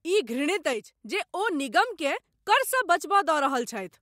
ई घृणित अछि जे ओ निगमकेँ करसँ बचब दऽ रहल छथि।